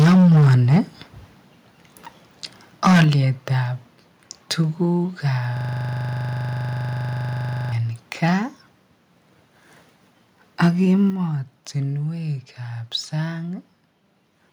neomuoni olietab tukukab en kaa ak emotinwekab sang